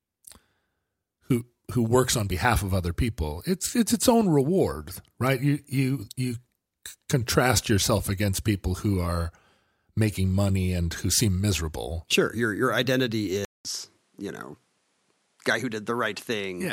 who works on behalf of other people, it's it's its own reward, right? You you you contrast yourself against people who are making money and who seem miserable. Sure, your your identity is, you know, guy who did the right thing.